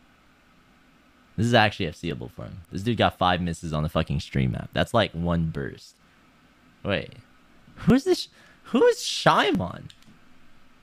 This is actually FCable for him. This dude got five misses on the fucking stream map. That's like one burst. Wait, who is this? Who is Shimon?